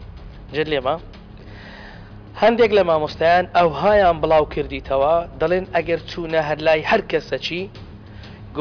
جد لێمە هەندێک لە مامۆستایان ئەوهایان بڵاو کردیتەوە دەڵێن ئەگەر چوونە هەر لای هەر کەسەچی